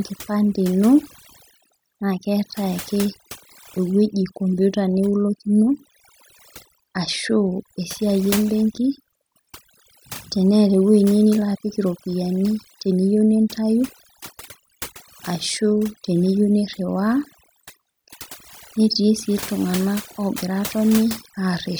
enkipande jno na keetae ake ewoi enkomputa niulokini ashu esiai embenki ashu teneeta ewoi nilobapik iropiyiani teneeta ewoi nintau ashu teniyieu niriwaa netii si ltunganak ogira atoni areshu